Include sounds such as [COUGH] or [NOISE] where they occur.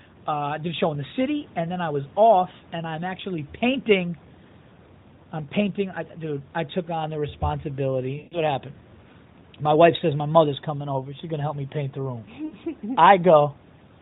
Uh, I did a show in the city, and then I was off, and I'm actually painting. I'm painting. I, dude, I took on the responsibility. happened. My wife says my mother's coming over. She's gonna help me paint the room. [LAUGHS] I go,